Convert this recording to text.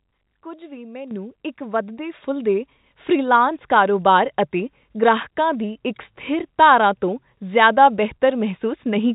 ਕੁੱਝ ਵੀ ਮੈਨੂੰ ਇੱਕ ਵੱਧਦੇ ਫੁੱਲਦੇ ਫ੍ਰੀਲਾਂਸ ਕਾਰੋਬਾਰ ਅਤੇ ਗ੍ਰਾਹਕਾਂ ਦੀ ਇੱਕ ਸਥਿਰ ਧਾਰਾ ਤੋਂ ਜ਼ਿਆਦਾ ਬਿਹਤਰ ਮਹਿਸੂਸ ਨਹੀਂ